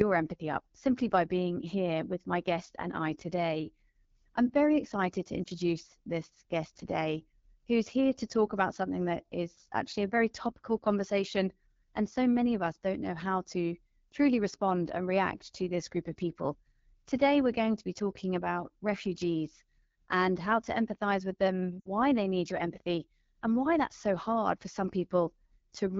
your empathy up simply by being here with my guest and I today. I'm very excited to introduce this guest today, who's here to talk about something that is actually a very topical conversation. And so many of us don't know how to truly respond and react to this group of people. Today, we're going to be talking about refugees and how to empathize with them, why they need your empathy, and why that's so hard for some people to